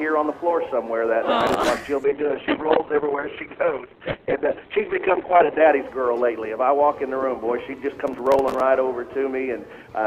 here on the floor somewhere that night. Is what oh. she'll be doing. She rolls everywhere she goes, and uh, she's become quite a daddy's girl lately. If I walk in the room, boy, she just comes rolling right over to me, and uh,